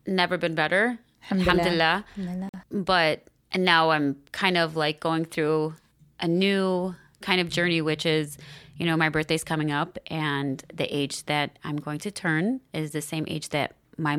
never been better. Alhamdulillah. Alhamdulillah. But now I'm kind of like going through a new kind of journey, which is, you know, my birthday's coming up, and the age that I'm going to turn is the same age that my